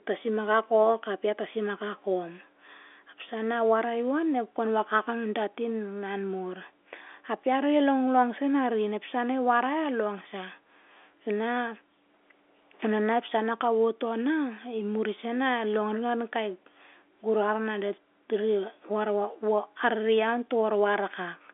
tasim akak ork ap ia tasim akak om ep sa na warai u om kon wakak anun dati na anmr ap ia arere long long sen arin na ep sa na iwarai along sa suna nana ep sa na ka wot on na imuri sen ep lon i kai gurar na dat re arere ia on toh warwar akak